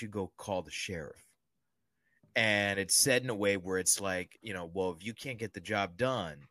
you go call the sheriff? And it's said in a way where it's like, you know, well, if you can't get the job done,